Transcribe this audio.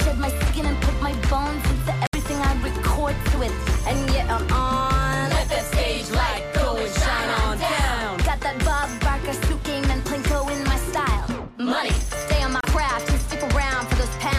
shed my skin and put my bones